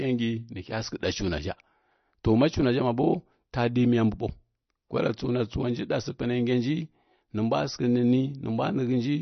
to ma cuna ʒha mabo ta di miya mbw ɓaw kwara tsou na tsəwanji ɗas panəi ngyanji nə mbwa səghə nə-ni nə mbwa nə mbwa ni